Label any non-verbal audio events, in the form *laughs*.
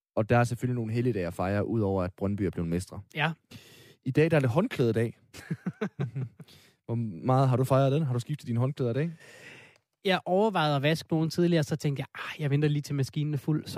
og der er selvfølgelig nogle helligdage at fejre, udover at Brøndby er blevet mestre. Ja. I dag der er det dag. *laughs* Hvor meget har du fejret den? Har du skiftet din håndklæder i dag? Jeg overvejede at vaske nogen tidligere, så tænkte jeg, ah, jeg venter lige til maskinen er fuld, så